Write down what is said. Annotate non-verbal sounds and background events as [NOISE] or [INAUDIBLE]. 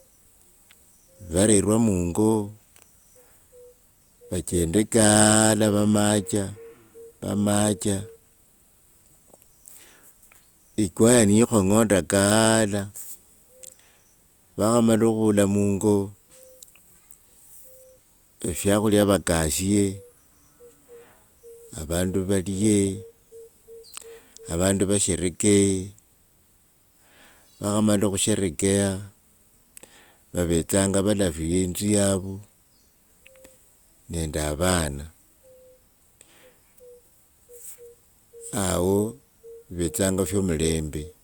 varerwa mungo vachende kaal vamacha, vamacha ikwaya niikhong’onda kala vakhamala khula mungo eshakhulia vakashie, avandu valie [NOISE] avandu vasherekee, nivakhamala khusherekea vavetsamga valafie yinsu yavo nende avana, [NOISE] awo fuvetsanga fwo mulembe.